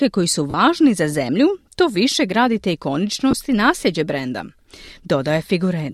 koji su važni za zemlju, to više gradite ikoničnosti nasljeđe brenda, dodaje Figuredom.